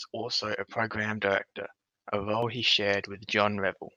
also Programme Director, a role he shared with John Revell.